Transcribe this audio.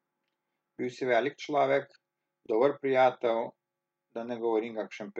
Bil si velik človek, dober prijatelj, da ne govorim kakšen